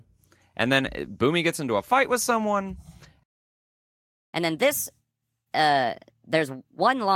and then uh, Boomy gets into a fight with someone, and then this. Uh, there's one log